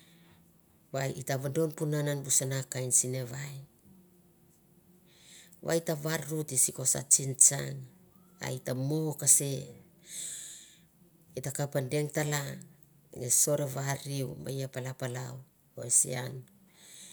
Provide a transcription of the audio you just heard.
va i ta vodon punanan an bu sana bu kain sinevai va i ta varuruti siko sa tsintsang a i ta mo kase i ta kapa a deng ta la nge sore variriu mai e pala pala o e sian